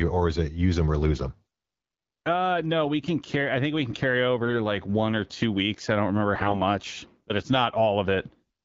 you, or is it use them or lose them? Uh, no, we can carry. I think we can carry over like one or two weeks. I don't remember how much, but it's not all of it.